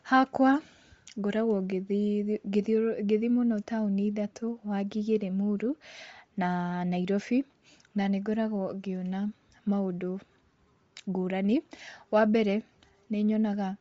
Hakwa ngoragwo ngĩthiĩ ngĩthiũ ngĩthiĩ mũno taũni ithatũ, Wangige, Lĩmuru na Nairobi, na nĩ ngoragwo ngĩona maũndũ ngũrani. Wambere nĩnyonaga